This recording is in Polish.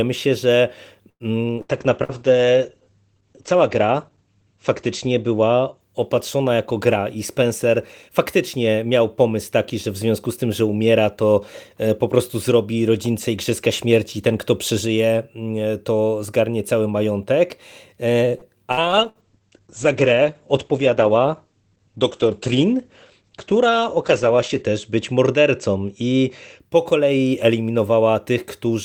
się, że mm, tak naprawdę cała gra faktycznie była opatrzona jako gra i Spencer faktycznie miał pomysł taki, że w związku z tym, że umiera, to e, po prostu zrobi rodzince igrzyska śmierci i ten, kto przeżyje, mm, e, to zgarnie cały majątek. E, a za grę odpowiadała dr Trin, która okazała się też być mordercą i po kolei eliminowała tych, którzy